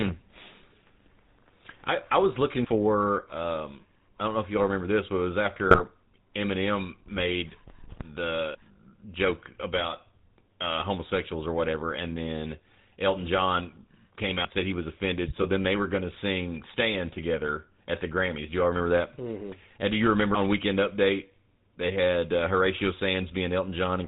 said. I, I was looking for um, I don't know if y'all remember this, but it was after Eminem made the joke about uh, homosexuals or whatever, and then Elton John came out and said he was offended. So then they were going to sing "Stan" together at the Grammys. Do y'all remember that? Mm-hmm. And do you remember on Weekend Update they had uh, Horatio Sanz being Elton John and